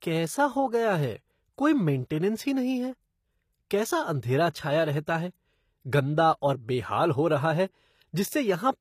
कैसा हो गया है, कोई मेंटेनेंस ही नहीं है। कैसा अंधेरा छाया रहता है, गंदा और बेहाल हो रहा है जिससे यहाँ